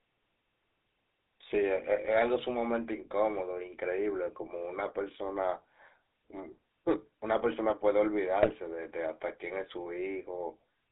Sí, es, es es algo sumamente incómodo, increíble, como una persona mm, Una persona puede olvidarse de, de hasta quién es su hijo,